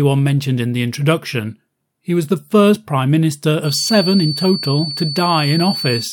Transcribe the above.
one mentioned in the introduction. He was the first Prime Minister of seven in total to die in office.